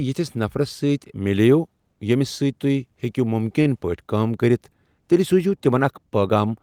یِتھِس نفرَس سۭتۍ مِلے یِو ییٚمِس سۭتۍ تُہۍ ہٮ۪کِو مُمکِن پٲٹھۍ کٲم کٔرِتھ، تیٚلہِ سوٗزِو تِمن اکھ پٲغام